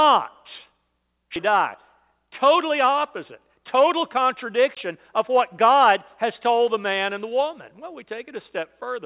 not die. Totally opposite total contradiction of what God has told the man and the woman. Well, we take it a step further